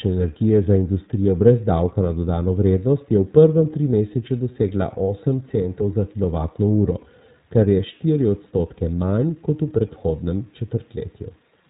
energije za industrijo brez davka na dodano vrednost je v prvem trimesečju dosegla osem centov za kilovatno uro, kar je štiri odstotke manj kot v predhodnem četrtletju.